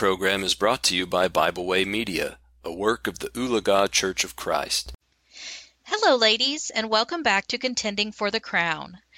program is brought to you by Bible Way Media, a work of the Oolagah Church of Christ. Hello, ladies, and welcome back to Contending for the Crown.